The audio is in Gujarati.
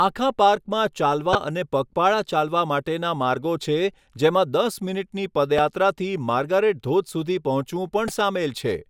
આખા પાર્કમાં ચાલવા અને પગપાળા ચાલવા માટેના માર્ગો છે, જેમાં દસ મિનિટની પદયાત્રાથી માર્ગારેટ ધોધ સુધી પહોંચવું પણ સામેલ છે.